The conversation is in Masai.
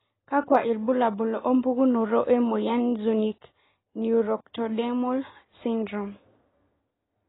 kakwa ilbulabul opukunoto emoyian Zunich neuroectodermal syndrome?